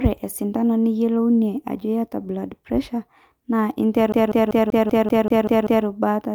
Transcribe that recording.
ore esidano neyiolounye ajo iyata blood pressure naa interru baata